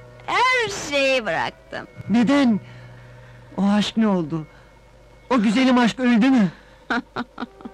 Her şeyi bıraktım. Neden? O aşk ne oldu? O güzelim aşk öldü mü?